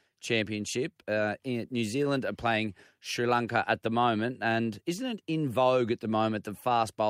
Championship. Uh, in, New Zealand are playing Sri Lanka at the moment, and isn't it in vogue at the moment that fast